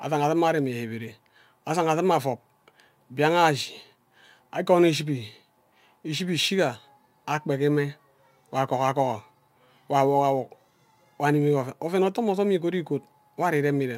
asanga adim arem yebere isan dima afob mbianah ashi agun ishibi ishibi ishiga akpeki mme nwo agohigo nwo awok awuk nwo anini oven otham ozom igonigod nwori irem mme irem